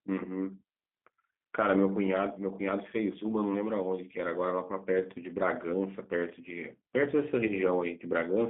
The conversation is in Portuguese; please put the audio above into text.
Uhum. Cara, meu cunhado, meu cunhado fez uma, não lembro aonde que era, agora lá pra perto de Bragança, perto de, perto dessa região aí de Bragança,